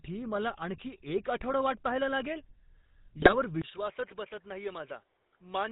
मला आणखी एक आठवडा वाट पाहायला लागेल यावर विश्वासच बसत नाहीये माझा. मान्यच